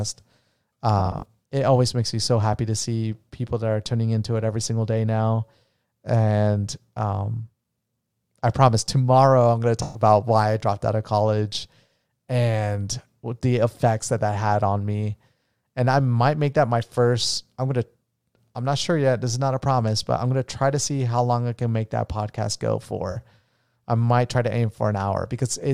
Uh, it always makes me so happy to see people that are tuning into it every single day now. And um, I promise tomorrow I'm going to about why I dropped out of college and the effects that that had on me. And I might make that my first. I'm going to, I'm not sure yet. This is not a promise, but I'm going to try to see how long I can make that podcast go for. I might try to aim for an hour because